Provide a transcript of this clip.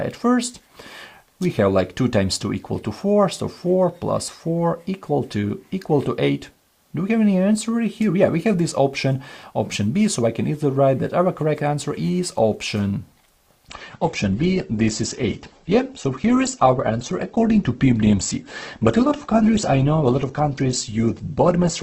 it first. We have like 2 times 2 equal to 4, so 4 plus 4 equal to equal to 8. Do we have any answer here? Yeah, we have this option, option B, so I can either write that our correct answer is option Option B, this is 8. Yeah, so here is our answer according to PIMDMC. But a lot of countries, I know, a lot of countries use Bodmas